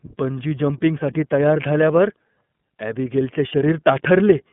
Bungee जंपिंगसाठी तयार झाल्यावर ॲबीगेलचे शरीर ताठरले.